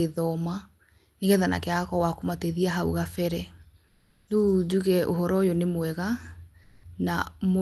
agĩthoma, nĩgetha nake agakorwo wa kũmateithia hau gabere. Rĩũ njuge ũhoro ũyũ nĩ mwega, na